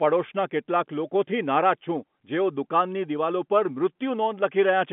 પડોશના કેટલાક લોકોથી નારાજ છું, જેઓ દુકાનની દિવાલો પર મૃત્યુનોંધ લખી રહ્યાં